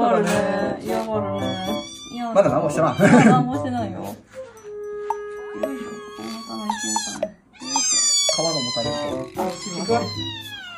ばるね。やばるね。まだ何もしてない。何もしてないよ。皮がもたれて。あ、りが